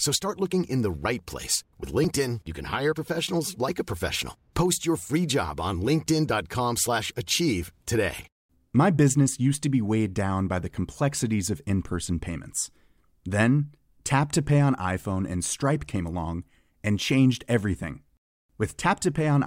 So start looking in the right place. With LinkedIn, you can hire professionals like a professional. Post your free job on linkedin.com slash achieve today. My business used to be weighed down by the complexities of in-person payments. Then, Tap to Pay on iPhone and Stripe came along and changed everything. With Tap to Pay on